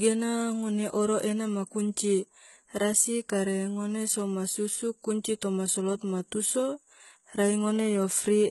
gena ngone oro ena ma kunci, rasi kare ngone so masusu kunci toma solot ma tuso, rai ngone yo fri